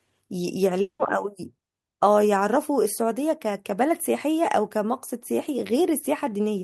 ي- يعلنوا او ي- اه يعرفوا السعوديه ك- كبلد سياحيه او كمقصد سياحي غير السياحه الدينيه